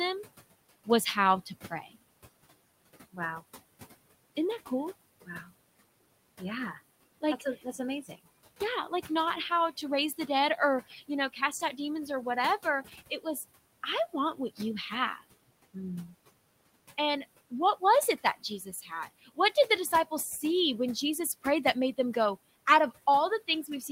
them was how to pray. Wow. Isn't that cool? Wow. Yeah. Like that's, a, that's amazing yeah, like not how to raise the dead or, you know, cast out demons or whatever. It was, I want what you have. Hmm. And what was it that Jesus had? What did the disciples see when Jesus prayed that made them go, out of all the things we've seen you do,